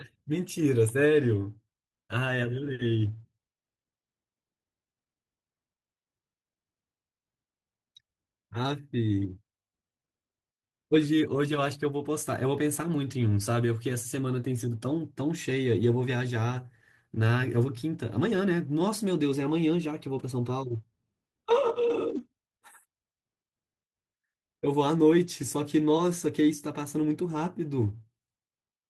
Mentira, sério? Ai, adorei. Aff. Hoje, hoje eu acho que eu vou postar. Eu vou pensar muito em um, sabe? Porque essa semana tem sido tão, tão cheia e eu vou viajar na. Eu vou quinta. Amanhã, né? Nossa, meu Deus, é amanhã já que eu vou pra São Paulo. Eu vou à noite, só que, nossa, que isso tá passando muito rápido.